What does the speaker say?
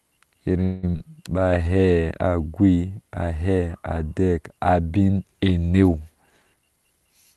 ba hɛɛ agweh ba hɛɛ emaa abin be newu